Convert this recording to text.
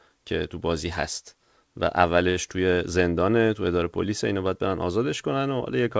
که تو بازی هست و اولش توی زندانه تو اداره پلیس اینا باید برن آزادش کنن و حالا یه